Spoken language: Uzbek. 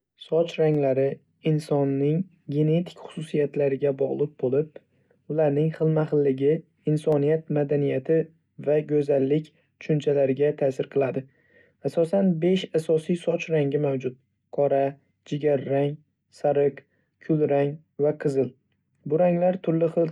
Soch ranglari insonning genetik xususiyatlariga bog‘liq bo‘lib, ularning xilma-xilligi insoniyat madaniyati va go‘zallik tushunchalariga ta'sir qiladi. Asosan besh asosiy soch rangi mavjud: qora, jigar rang, sariq, kulrang va qizil. Bu ranglar turli xil